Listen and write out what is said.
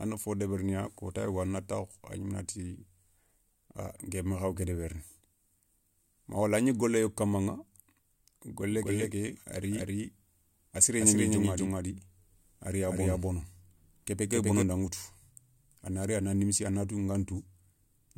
a na fo débérina kota yogo a na takhou a gnimé nati a nké ma khawou ké débérini, mawala agni golé yogo kamaηa golé ké a ri a sirégnagni dioηadi, ari a bono ké bé gada bonondi a ηa tu, a na ri ana nimissi a na ti ngana tou